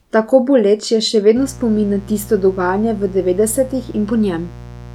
Tako boleč je še vedno spomin na tisto dogajanje v devetdesetih in po njem.